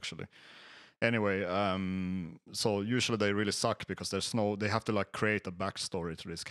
actually. Anyway, um, so usually they really suck because there's no they have to like create a backstory to these